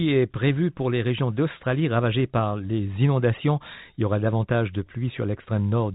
est prévue pour les régions d'Australie ravagées par les inondations. Il y aura davantage de pluie sur l'extrême nord